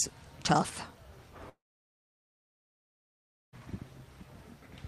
tough.